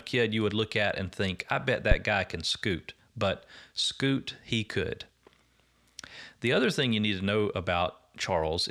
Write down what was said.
of kid you would look at and think, I bet that guy can scoot. But scoot, he could. The other thing you need to know about Charles